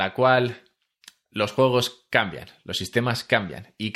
la cual los juegos cambian, los sistemas cambian y